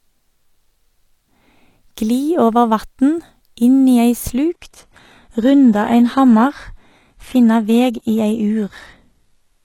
Gli over vatn , inn i ei slukt, runda ein hammar, finna veg i ei ur.